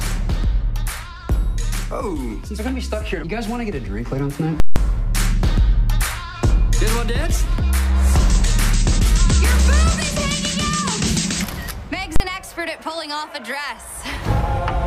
Oh. Since we're gonna be stuck here, you guys wanna get a drink later on tonight? Guys wanna dance? expert at pulling off a dress.